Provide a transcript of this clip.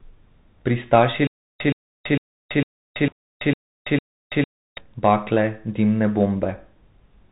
Pristaši bakle, dimne bombe.